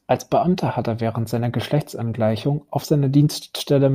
Als Beamter hat er während seiner Geschlechtsangleichung auf seiner Dienststelle mit